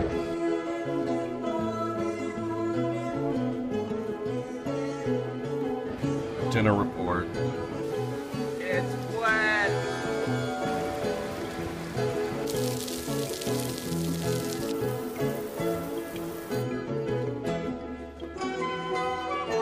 dinner report. It's wet.